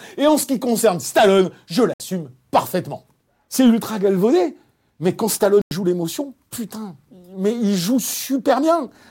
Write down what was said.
et en ce qui concerne Stallone, je l'assume parfaitement. C'est ultra galvaudé, mais quand Stallone joue l'émotion, putain, mais il joue super bien.